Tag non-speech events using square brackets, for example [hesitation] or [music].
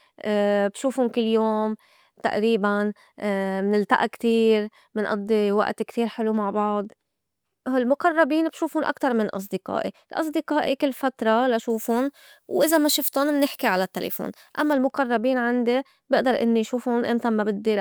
[hesitation] بشوفُن كل يوم تئريباً، [hesitation] منلتئى كتير، منأضّي وئت كتير حلو مع بعض. المُقرّبين بشوفُن أكتر من أصدقائي الأصدقائي كل فترة لا شوفُن وإذا ما شفتُن منحكي على التليفون، أمّا المُقرّبين عندي بئدر إنّي شوفُن إمتن ما بدّي